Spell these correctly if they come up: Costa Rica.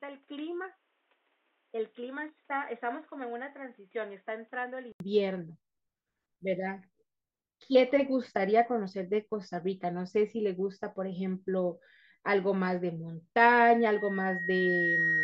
el clima, el clima está, estamos como en una transición, está entrando el invierno, ¿verdad? ¿Qué te gustaría conocer de Costa Rica? No sé si le gusta, por ejemplo, algo más de montaña, algo más de mm,